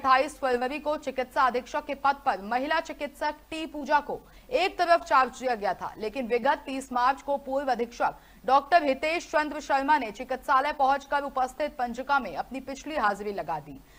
28 फरवरी को चिकित्सा अधीक्षक के पद पर महिला चिकित्सक टी पूजा को एक तरफ चार्ज दिया गया था लेकिन विगत 30 मार्च को पूर्व अधीक्षक डॉक्टर हितेश चंद्र शर्मा ने चिकित्सालय पहुंचकर उपस्थित पंजिका में अपनी पिछली हाजिरी लगा दी